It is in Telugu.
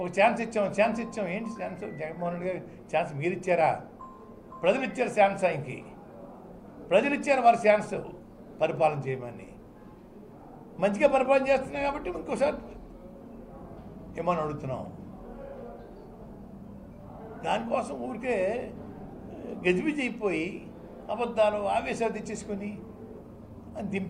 ఒక ఛాన్స్ ఇచ్చాం ఛాన్స్ ఇచ్చాం ఏంటి ఛాన్స్ జగన్మోహన్ రెడ్డి గారు ఛాన్స్ మీరు ఇచ్చారా ప్రజలు ఇచ్చారు ఛాన్స్ ఆయనకి ప్రజలు ఇచ్చారు వారి ఛాన్స్ పరిపాలన చేయమని మంచిగా పరిపాలన చేస్తున్నాం కాబట్టి ఇంకోసారి ఏమని అడుగుతున్నాం దానికోసం ఊరికే గజిబిజి అయిపోయి అబద్ధాలు ఆవేశాలు తెచ్చేసుకొని